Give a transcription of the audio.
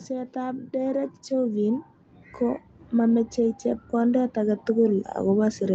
ap Derek Chauvin ko mameche chepkondet akei tugul akopo siret